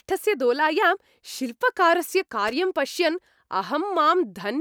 काष्ठस्य दोलायां शिल्पकारस्य कार्यं पश्यन् अहं मां